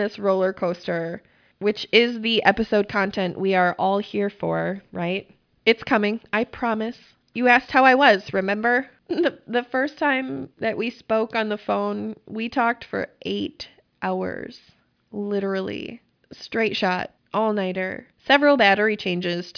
this roller coaster, which is the episode content we are all here for, right? It's coming, I promise. You asked how I was, remember? The, the first time that we spoke on the phone, we talked for eight hours, literally straight shot, all nighter. Several battery changes